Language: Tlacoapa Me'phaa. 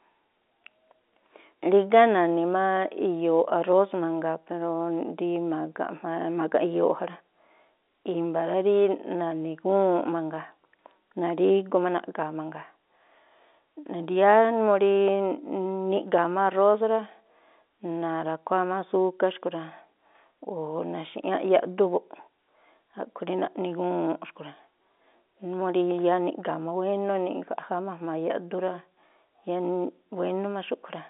rígá na̱ni̱ má iyooꞌ arrós mangaa, pero rí ma̱ga̱nꞌ jma̱a ma̱ga̱nꞌ iyooꞌ ja rá. I̱mba̱ rá, rí na̱ni̱ gúwuunꞌ mangaa, na̱rígu má naꞌga̱a̱ mangaa, yáá mú rí niꞌga̱a̱ má arrós rá, na̱ra̱khuáá má súká xkui̱ rá, o̱ na̱xi̱ꞌñáꞌ yaꞌdú buꞌ, a̱khui̱ rí naꞌni gúwuunꞌ xkui̱ rá. Mú rí yáá niꞌga̱a̱ má wénú, nigaꞌjá má jma̱a yaꞌdú rá, yáá wénú má xúꞌkhui̱ rá.